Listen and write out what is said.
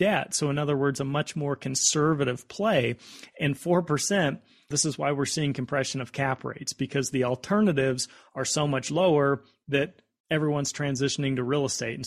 debt. So, in other words, a much more conservative play. And 4%, this is why we're seeing compression of cap rates because the alternatives are so much lower that everyone's transitioning to real estate and